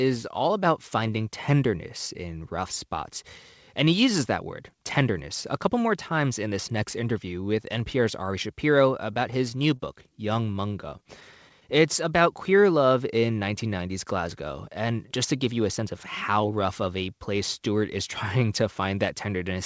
is all about finding tenderness in rough spots. And he uses that word, tenderness, a couple more times in this next interview with NPR's Ari Shapiro about his new book, Young Mungo. It's about queer love in 1990s Glasgow, and just to give you a sense of how rough of a place Stuart is trying to find that tenderness